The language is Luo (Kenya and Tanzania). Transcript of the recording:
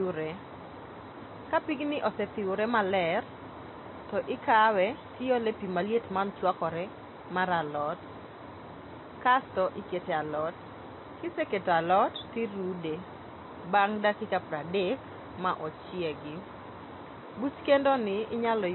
Ka pigni osethiwre maler to ikawe tiole pii maliet man chawkore mar alot kasto ikete alot. Kisekete alot tirude bang' dakika pradek ma ochiegi. Buch kendo ni inyalo